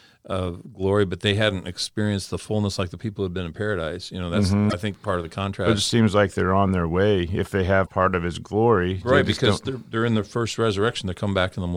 of glory, but they hadn't experienced the fullness like the people had been in paradise. You know, that's mm-hmm. I think part of the contrast. It just seems like they're on their way if they have part of His glory, right? because they're they're in their first resurrection. They come back in the